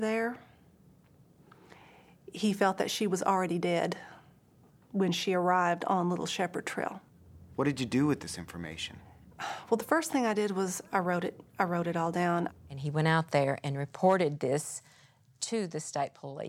there. He felt that she was already dead when she arrived on Little Shepherd Trail. What did you do with this information? Well, the first thing I did was I wrote it. I wrote it all down. And he went out there and reported this to the state police.